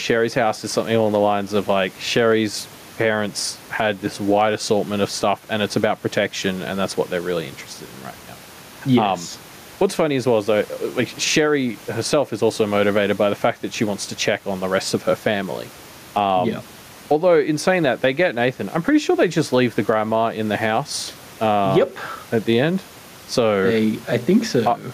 Sherry's house is something along the lines of like Sherry's parents had this wide assortment of stuff, and it's about protection, and that's what they're really interested in right now. Um, yes. Um, what's funny as well is though, uh, like Sherry herself is also motivated by the fact that she wants to check on the rest of her family. Um, yeah. Although in saying that, they get Nathan. I'm pretty sure they just leave the grandma in the house. Uh, yep. At the end, so they, I think so. Uh,